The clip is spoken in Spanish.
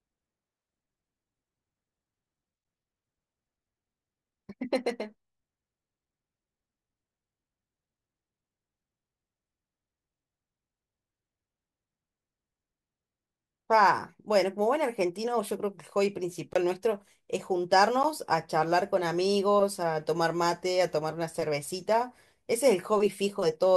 Pa, Bueno, como buen argentino, yo creo que el hobby principal nuestro es juntarnos a charlar con amigos, a tomar mate, a tomar una cervecita. Ese es el hobby fijo de todos,